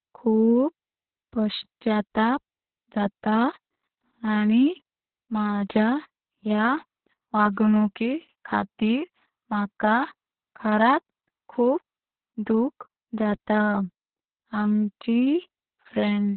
खूब पश्चाताप जाता आनी मज्या ह्या वांग्णुकी खातीर मका खरात खूब दुख जाता। आमची